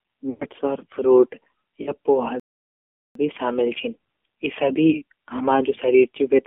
नटस और फ्रूट पोहा भी शामिल च ई सभी जू हमर जू शरीर च वे